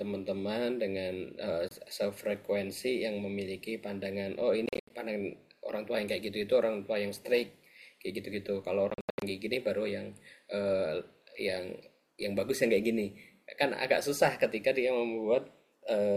teman-teman dengan eh, sefrekuensi yang memiliki pandangan oh ini pandangan orang tua yang kayak gitu itu orang tua yang strict kayak gitu-gitu. Kalau orang tua yang kayak gini baru yang eh, yang yang bagus yang kayak gini. Kan agak susah ketika dia membuat eh,